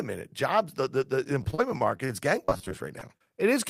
minute, jobs, the, the, the employment market's gangbusters right now. It is